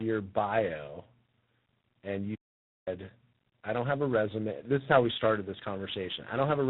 your bio, and you said, I don't have a resume. This is how we started this conversation. I don't have a